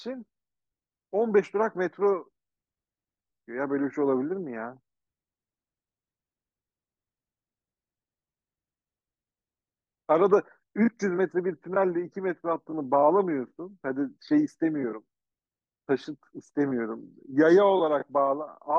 için 15 durak metro ya böyle bir şey olabilir mi ya? Arada 300 metre bir tünelle 2 metre hattını bağlamıyorsun. Hadi şey istemiyorum. taşıt istemiyorum. Yaya olarak bağla. Alt